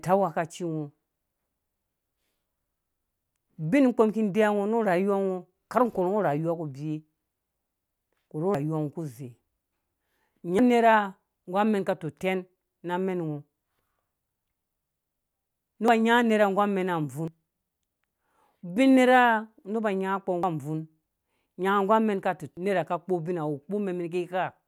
anguhɛ̃ ka ci ubin nukpɔ mum ki deyiwango nu rayuwa ngɔ karh ngɔ koru ngo rayuwa ku bewe koru rayuwa ngɔ ku zei nya nerha ngga amɛn ka tutɛn na amɛn ngɔ neb nya nepha nggu amɛna abvun ubin nepha neba nyakpɔ nggu abvun nya nga nggu amɛn ka tutɛn nepha ka kpo ubinha awu kpu mɛm, mɛm ki gha